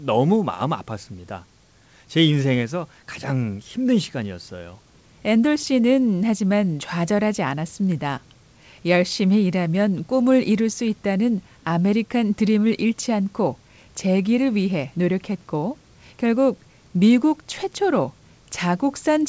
너무 마음 아팠습니다. 제 인생에서 가장 힘든 시간이었어요. 앤돌 씨는 하지만 좌절하지 않았습니다. 열심히 일하면 꿈을 이룰 수 있다는 아메리칸 드림을 잃지 않고 재기를 위해 노력했고 결국 미국 최초로 자국산